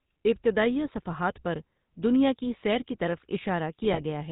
ابتدائیہ صفحات پر دنیا کی سیر کی طرف اشارہ کیا گیا